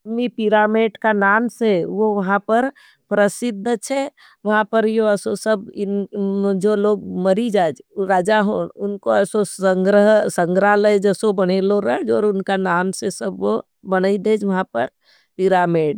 पीरामेड का नाम से वो वहाँ पर प्रसिद्ध छे। वहाँ पर ये अशो सब जो लोग मरी जाज, राजा होन। उनको अशो संग्रालय जसो बने लो राज, और उनका नाम से सब वो बनाई देश वहाँ पर पीरामेड।